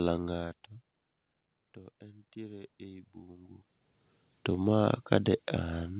ng'ato, to en tiere ei bungu, to ma ka de an,